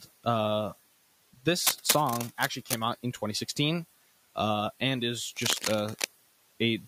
Uh, this song actually came out in 2016 uh, and is just uh, a